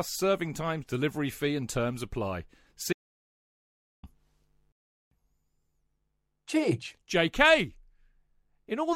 serving times, delivery fee, and terms apply. See Cheech. JK. In all